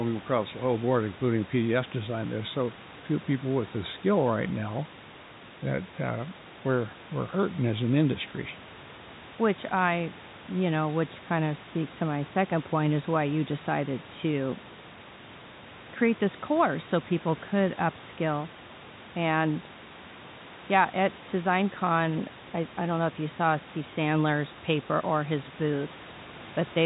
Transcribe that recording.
across the whole board, including PDS design. There's so few people with the skill right now that uh, we're we're hurting as an industry. Which I, you know, which kind of speaks to my second point is why you decided to create this course so people could upskill and yeah, at DesignCon, I, I don't know if you saw Steve Sandler's paper or his booth, but they